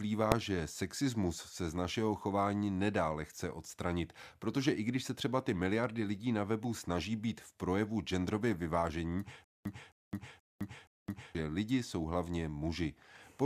vyplývá, že sexismus se z našeho chování nedá lehce odstranit, protože i když se třeba ty miliardy lidí na webu snaží být v projevu genderově vyvážení, že lidi jsou hlavně muži.